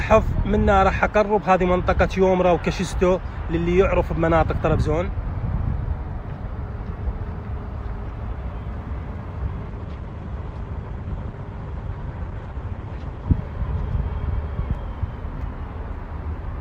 منها راح أقرب هذه منطقة يومرا وكشستو للي يعرف بمناطق طرابزون